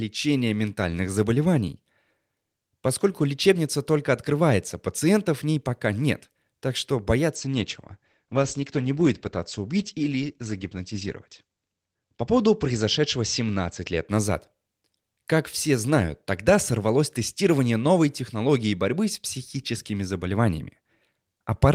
лечения ментальных заболеваний. Поскольку лечебница только открывается, пациентов в ней пока нет, так что бояться нечего. Вас никто не будет пытаться убить или загипнотизировать. По поводу произошедшего 17 лет назад. Как все знают, тогда сорвалось тестирование новой технологии борьбы с психическими заболеваниями. Аппарат,